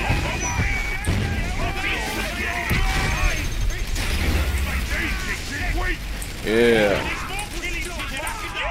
Yeah.